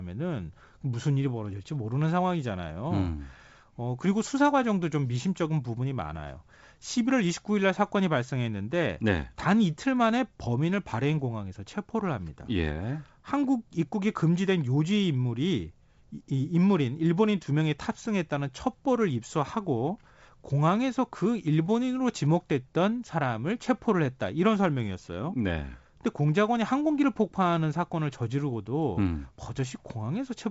하면은 무슨 일이 벌어질지 모르는 상황이잖아요. 음. 어, 그리고 수사 과정도 좀 미심쩍은 부분이 많아요. 11월 29일 날 사건이 발생했는데 네. 단 이틀 만에 범인을 바레인 공항에서 체포를 합니다. 예. 한국 입국이 금지된 요지 인물이 이 인물인 일본인 두 명이 탑승했다는 첩보를 입수하고 공항에서 그 일본인으로 지목됐던 사람을 체포를 했다. 이런 설명이었어요. 네. 근데 공작원이 항공기를 폭파하는 사건을 저지르고도 음. 버젓이 공항에서